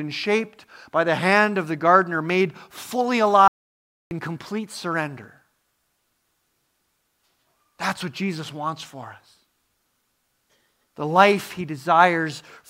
and shaped by the hand of the gardener, made fully alive in complete surrender. That's what Jesus wants for us. The life he desires